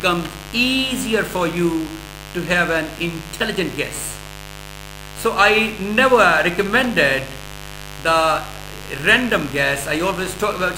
becomes easier for you to have an intelligent guess. So I never recommended the random guess. I always talk about